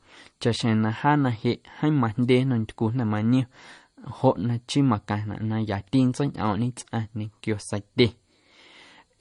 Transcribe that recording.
chaꞌxjeⁿ na jaa na jeꞌ jeeⁿ majndye nnom ntycu jnda̱ maniom joꞌ na chii macaⁿnaꞌ na yati nntseiñꞌoomꞌñe tsꞌaⁿ ñequio seitye